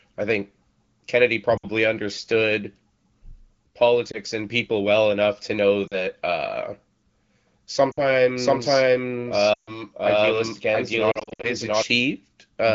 I think Kennedy probably understood politics and people well enough to know that uh, sometimes um, idealistic ends are not always achieved